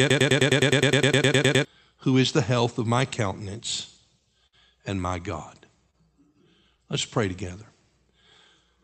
yet who is the health of my countenance and my God. Let's pray together.